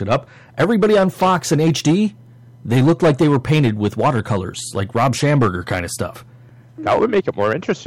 it up. Everybody on Fox and HD, they looked like they were painted with watercolors, like Rob Schamberger kind of stuff. That would make it more interesting,